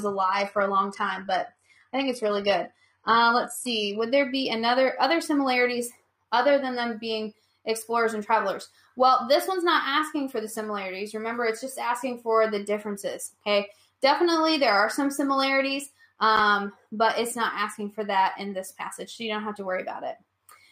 a lie for a long time, but I think it's really good. Uh, let's see. Would there be another other similarities other than them being explorers and travelers? Well, this one's not asking for the similarities. Remember, it's just asking for the differences. Okay, definitely there are some similarities, um, but it's not asking for that in this passage, so you don't have to worry about it.